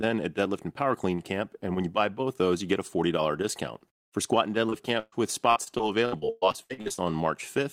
then a deadlift and power clean camp. And when you buy both those, you get a $40 discount. For squat and deadlift camps with spots still available, Las Vegas on March 5th,